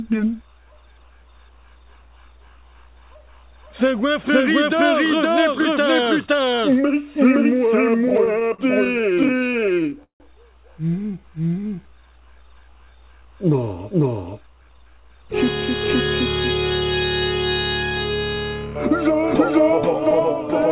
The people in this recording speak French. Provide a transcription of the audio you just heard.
Sagouin Fleury dort, revenez plus tard. Mais c'est moi, breté. Hmm.